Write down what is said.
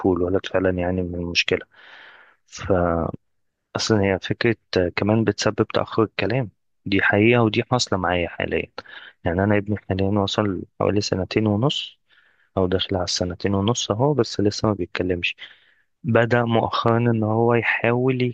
الولد فعلا يعني من المشكلة فأصلا هي فكرة كمان بتسبب تأخر الكلام دي حقيقة ودي حاصلة معايا حاليا يعني أنا ابني حاليا وصل حوالي سنتين ونص أو داخل على السنتين ونص أهو بس لسه ما بيتكلمش بدأ مؤخرا إن هو يحاول